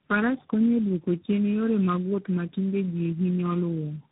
Faras konyo e dwoko chien yore mag wuoth ma tinde ji hinyo luwo